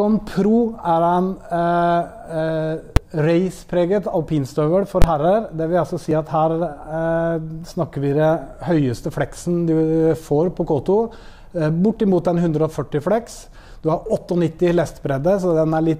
Pro er en eh, eh, racepreget alpinstøvel for herrer. Det vil altså si at her eh, snakker vi det høyeste flexen du får på K2. Eh, bortimot en 140 flex, Du har 98 lestbredde, så den er litt